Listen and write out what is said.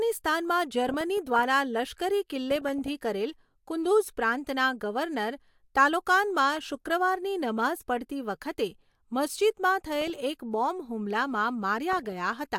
અફઘાનિસ્તાનમાં જર્મની દ્વારા લશ્કરી કિલ્લેબંધી કરેલ કુન્દુઝ પ્રાંતના ગવર્નર તાલોકાનમાં શુક્રવારની નમાઝ પઢતી વખતે મસ્જિદમાં થયેલ એક બોમ્બ હુમલામાં માર્યા ગયા હતા.